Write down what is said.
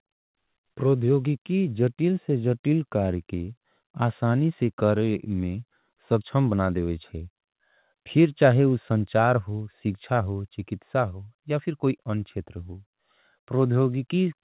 प्रोध्योगिकी जटिल से जटिल कारिके आसानी से करे में सक्षम बना देवेचे। फिर चाहे उस संचार हो, सिख्षा हो, चिकित्सा हो या फिर कोई अंच्छेत्र हो। प्रोध्योगिकी